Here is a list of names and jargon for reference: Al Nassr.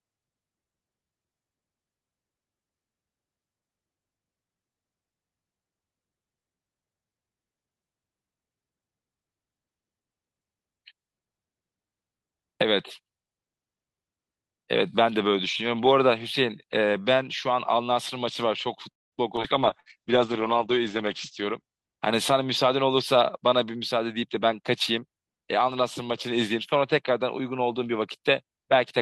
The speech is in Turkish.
Evet. Evet ben de böyle düşünüyorum. Bu arada Hüseyin e, ben şu an Al Nassr maçı var. Çok futbol konuştuk ama biraz da Ronaldo'yu izlemek istiyorum. Hani sana müsaaden olursa bana bir müsaade deyip de ben kaçayım. E, Al Nassr maçını izleyeyim. Sonra tekrardan uygun olduğum bir vakitte belki